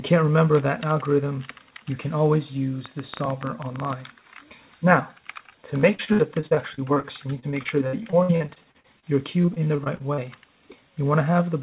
can't remember that algorithm, you can always use the solver online. Now, to make sure that this actually works, you need to make sure that you orient your cube in the right way. You want to have the